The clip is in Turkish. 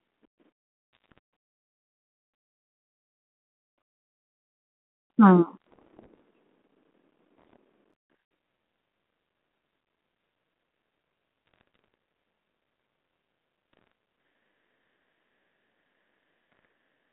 Ha.